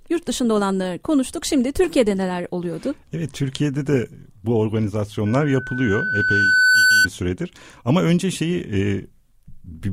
yurt dışında olanları konuştuk. Şimdi Türkiye'de neler oluyordu? Evet Türkiye'de de bu organizasyonlar yapılıyor epey uzun bir süredir. Ama önce şeyi e,